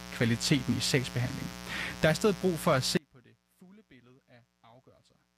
kvaliteten i sagsbehandlingen. Der er i stedet brug for at se